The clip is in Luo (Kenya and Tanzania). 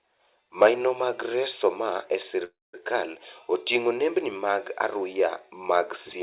Maino mag reso maa e sirkal oting’o nembni mag aruya mag simu.